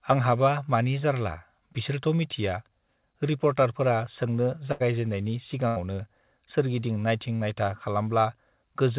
आंहाबा मानि जार्ला बिसोरथमिथिया रिपर्टारफोरा सोंनो जागायजेननायनि सिगाङावनो सोरगिदिं नायथिं नायथा खालामब्ला गोजौ